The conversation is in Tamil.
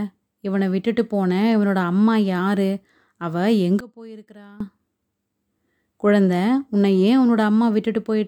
இவனை விட்டுட்டு போன இவனோட அம்மா யார் அவ எங்கே போயிருக்கிறா குழந்த உன்னை ஏன் உன்னோட அம்மா விட்டுட்டு